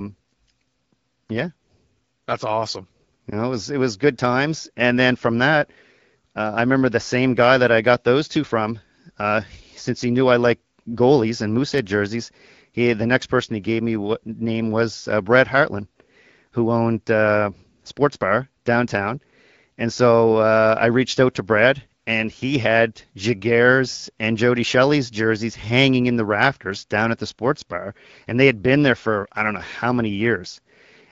yeah. That's awesome. You know, it was it was good times. And then from that, uh, I remember the same guy that I got those two from, uh, since he knew I liked goalies and moosehead jerseys, he the next person he gave me what name was uh, Brett Hartland, who owned uh, sports bar downtown, and so uh, I reached out to Brad, and he had Jaguars and Jody Shelley's jerseys hanging in the rafters down at the sports bar, and they had been there for I don't know how many years,